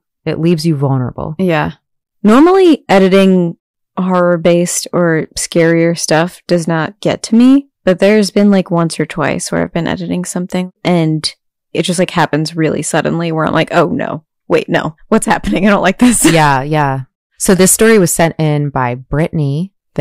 it leaves you vulnerable. Yeah. Normally, editing horror based or scarier stuff does not get to me, but there's been like once or twice where I've been editing something and it just like happens really suddenly where I'm like, oh no, wait, no, what's happening? I don't like this. yeah, yeah. So this story was sent in by Brittany.